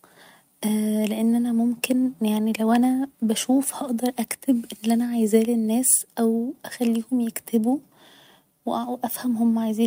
لأن أنا ممكن يعني لو أنا بشوف هقدر اكتب اللي أنا عايزاه للناس او اخليهم يكتبوا و افهم هما عايزين